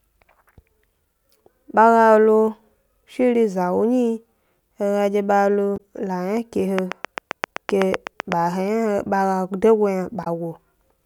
ba ga lo shiri za wu nyi yi, he ga dye ba lo ba yna ke he ke ba he yna ba ga de go yna go.